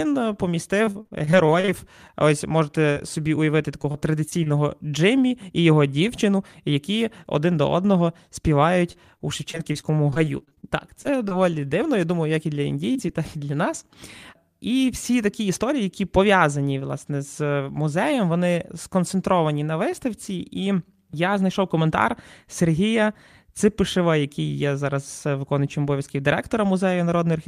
е, помістив героїв. Ось можете собі уявити такого традиційного Джиммі і його дівчину, які один до одного співають у Шевченківському гаю. Так, це доволі дивно. Я думаю, як і для індійців, так і для нас. І всі такі історії, які пов'язані власне з е, музеєм, вони сконцентровані на виставці. І я знайшов коментар Сергія Ципишева, який є зараз виконуючим обов'язків директора музею народної